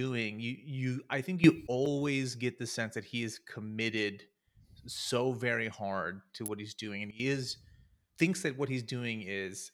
doing, you you I think you always get the sense that he is committed so very hard to what he's doing, and he is thinks that what he's doing is,